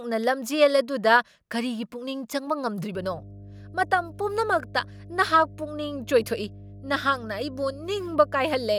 ꯂꯝꯖꯦꯜ ꯑꯗꯨꯗ ꯀꯔꯤꯒꯤ ꯄꯨꯛꯅꯤꯡ ꯆꯪꯕ ꯉꯝꯗ꯭ꯔꯤꯕꯅꯣ? ꯃꯇꯝ ꯄꯨꯝꯅꯃꯛꯇ ꯅꯍꯥꯛ ꯄꯨꯛꯅꯤꯡ ꯆꯥꯏꯊꯣꯛꯏ꯫ ꯅꯍꯥꯛꯅ ꯑꯩꯕꯨ ꯅꯤꯡꯕ ꯀꯥꯏꯍꯜꯂꯦ